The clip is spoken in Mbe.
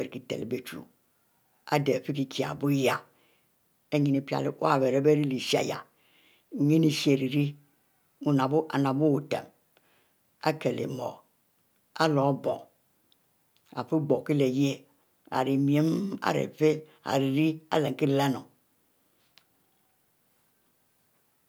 bierie telu bie chu ade ifie kieh iyah leh nine ipicle wub ari bie rie lyshieh wu ninne isheih ari rie ari nepbou bui tem ari kielu imor ari loro bum ari fie ghori kie leh leh, ari mie ninn